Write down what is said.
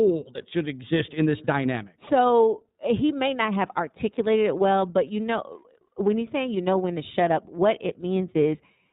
that should exist in this dynamic? So he may not have articulated it well, but you know, when he's saying you know when to shut up, what it means is